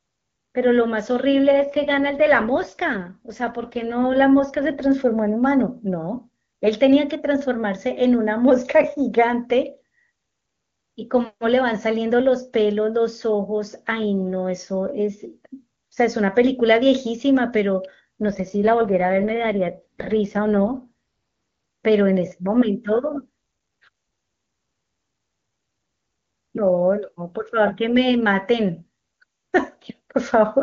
pero lo más horrible es que gana el de la mosca, o sea, ¿por qué no la mosca se transformó en humano? No, él tenía que transformarse en una mosca gigante Y cómo le van saliendo los pelos, los ojos. Ay, no, eso es, o sea, es una película viejísima, pero no sé si la volviera a ver me daría risa o no. Pero en ese momento, no, no, por favor, que me maten, por favor.